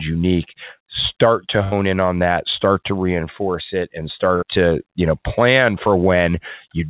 unique start to hone in on that start to reinforce it and start to you know plan for when you